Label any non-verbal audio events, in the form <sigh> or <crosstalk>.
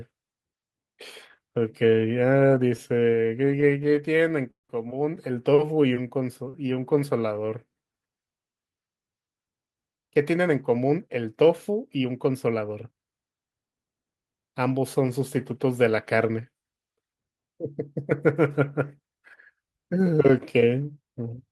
Ok, ya dice, ¿qué, qué- qué tienen en común el tofu y un, conso- y un consolador? ¿Qué tienen en común el tofu y un consolador? Ambos son sustitutos de la carne. <laughs> Ok.